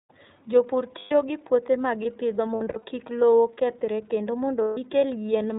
Jopur tiyo gi puothe ma gipidho mondo kik lowo kethre kendo mondo gikel yien